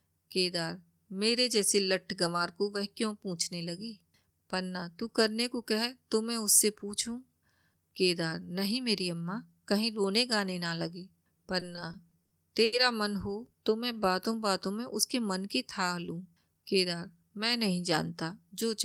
केदार मेरे जैसे लट्ठ गंवार को वह क्यों पूछने लगी पन्ना तू करने को कह तो मैं उससे पूछूं केदार नहीं मेरी अम्मा कहीं रोने गाने ना लगे पन्ना तेरा मन हो तो मैं बातों बातों में उसके मन की था लूँ केदार मैं नहीं जानता जो